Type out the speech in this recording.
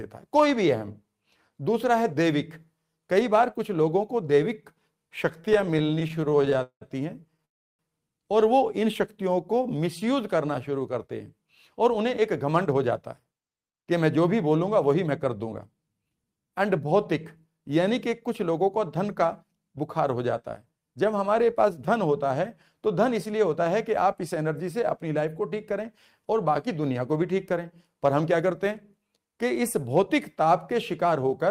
देता है कोई भी अहम दूसरा है देविक कई बार कुछ लोगों को देविक शक्तियाँ मिलनी शुरू हो जाती हैं और वो इन शक्तियों को मिसयूज करना शुरू करते हैं और उन्हें एक घमंड हो जाता है कि मैं जो भी बोलूंगा वही मैं कर दूंगा एंड भौतिक यानी कि कुछ लोगों को धन का बुखार हो जाता है जब हमारे पास धन होता है तो धन इसलिए होता है कि आप इस एनर्जी से अपनी लाइफ को ठीक करें और बाकी दुनिया को भी ठीक करें पर हम क्या करते हैं कि इस भौतिक ताप के शिकार होकर